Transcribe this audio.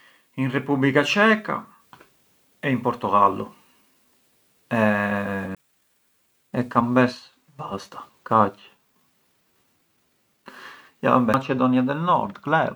in Repubblica Ceca e in Portogallo e kam bes… basta, jo vabbè Macedonia del Nord kleva,